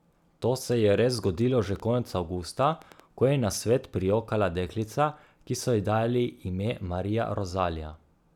To se je res zgodilo že konec avgusta, ko je na svet prijokala deklica, ki so ji dali ime Marija Rozalija.